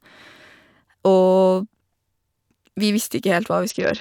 Og vi visste ikke helt hva vi skulle gjøre.